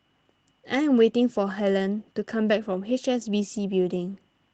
I am waiting for Helene to come back from H S B C Building